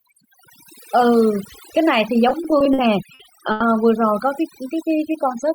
ừ cái này thì giống tôi nè Ờ, vừa rồi có cái cái cái cái concert